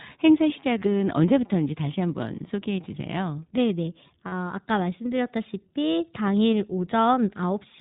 행사 시작은 언제부터인지 다시 한번 소개해 주세요. 네, 네. 아, 아까 말씀드렸다시피 당일 오전